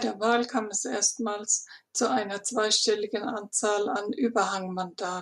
der Wahl kam es erstmals zu einer zweistelligen Anzahl an Überhangmandaten.